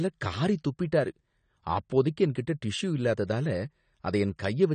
காறி துப்பிட்டாரு. அப்போதைக்கு என்கிட்ட டிஷ்யூ இல்லாததால அத என் கைய